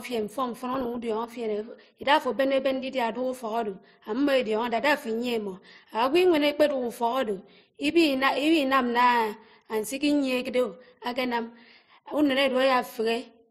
fién mfón mfón ánùñ ùdíóñó fién ídáhá áfó ábénén ñdídiá ádùk ùfók ádò ámmó édíóñó dát áfò íñyíé émó Ágwò íwén ákpédùk ùfók ádò íwínám ánsíkíyíé ákéniùn ùnén ádó áyátéké